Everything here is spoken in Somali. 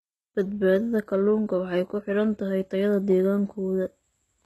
Badbaadada kalluunka waxay ku xidhan tahay tayada deegaankooda.